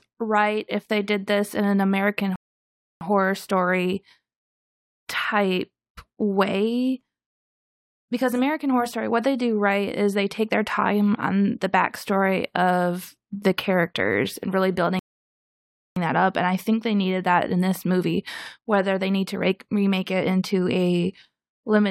right if they did this in an American horror story type way. Because American Horror Story, what they do right is they take their time on the backstory of the characters and really building that up. And I think they needed that in this movie, whether they need to re- remake it into a limited